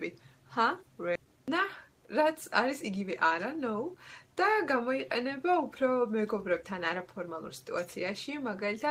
ჰა? ნახ, რაც არის იგივე არა no და გამოიყენება უფრო მეგობრებთან არაფორმალურ სიტუაციაში მაგალითად